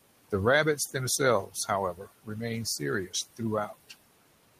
The rabbits themselves, however, remain serious throughout.